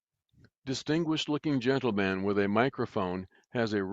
Distinguished looking gentleman with a microphone has a